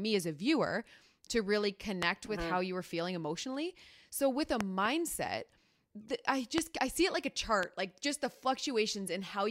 me as a viewer to really connect with mm-hmm. how you were feeling emotionally so with a mindset I just I see it like a chart, like just the fluctuations in how